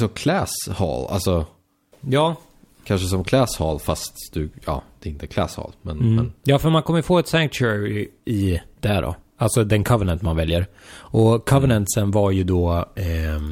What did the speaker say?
som class hall. Alltså, ja. Kanske som class hall, fast du, ja, det är inte class hall. Men, mm. men... Ja, för man kommer få ett sanctuary i det då. Alltså den covenant man väljer. Och covenantsen var ju då, eh,